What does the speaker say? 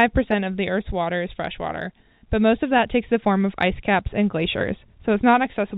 of the Earth's water is freshwater, but most of that takes the form of ice caps and glaciers, so it's not accessible